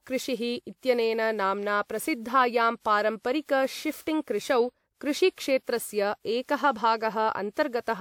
कृषिः इत्यनेन नाम्ना प्रसिद्धायां पारम्परिक शिफ्टिङ्ग् कृषौ, कृषिक्षेत्रस्य एकः भागः अन्तर्गतः